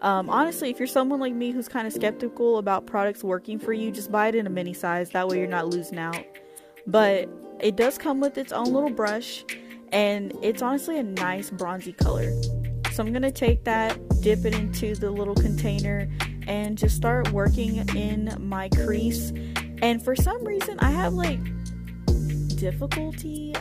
Um, honestly, if you're someone like me who's kind of skeptical about products working for you, just buy it in a mini size. That way you're not losing out. But it does come with its own little brush and it's honestly a nice bronzy color. So I'm going to take that, dip it into the little container and just start working in my crease. And for some reason, I have like difficulty,